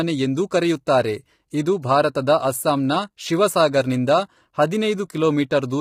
ಎಂದೂ ಕರೆಯುತ್ತಾರೆ, ಇದು ಭಾರತದ ಅಸ್ಸಾಂನ ಶಿವಸಾಗರ್ನಿಂದ ಹದಿನೈದು ಕಿಲೋಮೀಟರ್